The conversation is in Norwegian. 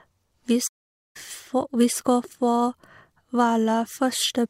vi få Vi skal få våre første